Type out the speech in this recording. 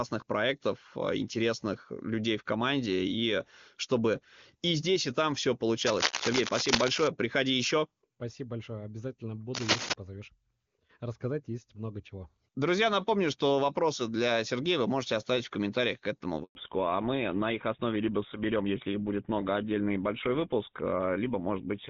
классных проектов, а, интересных людей в команде, и чтобы и здесь, и там все получалось. Сергей, спасибо большое, приходи еще. Спасибо большое, обязательно буду, если позовешь рассказать есть много чего. Друзья, напомню, что вопросы для Сергея вы можете оставить в комментариях к этому выпуску, а мы на их основе либо соберем, если их будет много, отдельный большой выпуск, э, либо, может быть,